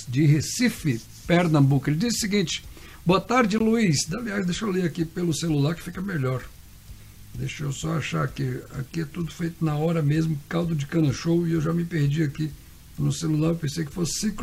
de Recife, Pernambuco. Ele diz o seguinte: Boa tarde, Luiz. Aliás, deixa eu ler aqui pelo celular que fica melhor. Deixa eu só achar aqui. Aqui é tudo feito na hora mesmo, caldo de cana show, e eu já me perdi aqui no celular, eu pensei que fosse